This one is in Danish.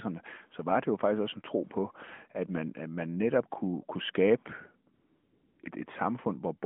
så var det jo faktisk også en tro på, at man, at man netop kunne, kunne skabe et, et samfund, hvor